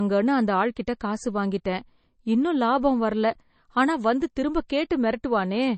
தொடங்கன்னு அந்த ஆள்ட்ட காசு வாங்கிட்டேன், இன்னும் லாபம் வரல, ஆனா வந்து திரும்ப கேட்டு மிரட்டுவானே.